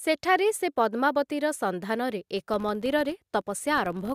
ସେଠାରେ ସେ 'ପଦ୍ମାବତୀ'ର ସନ୍ଧାନରେ ଏକ ମନ୍ଦିରରେ ତପସ୍ୟା ଆରମ୍ଭ